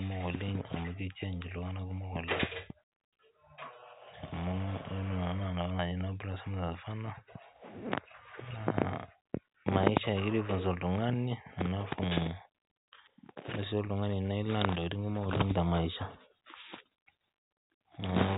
kumok oleng, amu ki change iltung'anak kumok oleng, amu naa nena tokiting naijo no Blossom of Savannah, naa maisha ake egira ai funza oltung'ani, alafu ore si oltung'ani naa i learn intokiting kumok oleng temaisha. Neeku